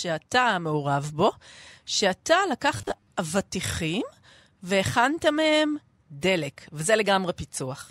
שאתה מעורב בו, שאתה לקחת אבטיחים והכנת מהם דלק, וזה לגמרי פיצוח.